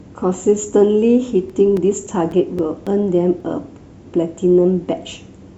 consistently hitting this target will earn them a platinum badge